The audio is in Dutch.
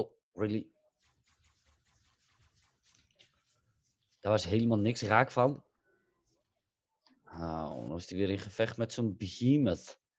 Oh, really? Daar was helemaal niks raak van. Nou, oh, dan is hij weer in gevecht met zo'n behemoth.